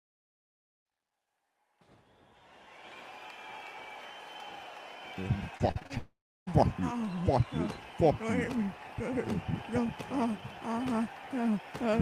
Fuck you, Fuck you. Fuck you. Fuck you. Don't hit me. No. Uh, uh, uh, uh.